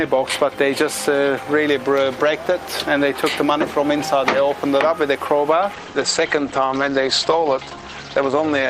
box, but they just uh, really braked it and they took the money from inside. They opened it up with a crowbar. The second time when they stole it, there was only